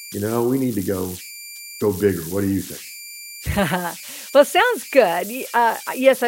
you know, we need to go go bigger. What do you think? well, sounds good. Uh, yes,